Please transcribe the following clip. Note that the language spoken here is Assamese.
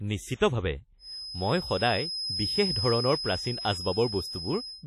নিশ্চিতভাৱে! মই সদায় বিশেষ ধৰণৰ প্ৰাচীন আচবাবৰ বস্তুবোৰ